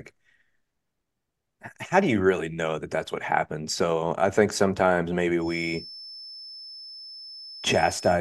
how do you really know that that's what happened? So I think sometimes maybe we chastise